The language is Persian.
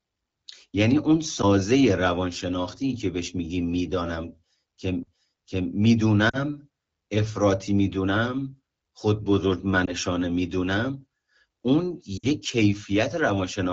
یعنی اون سازه روانشناختی که بهش میگیم میدانم که میدونم افراطی میدونم خود بزرگ منشانه میدونم اون یه کیفیت روانشناختی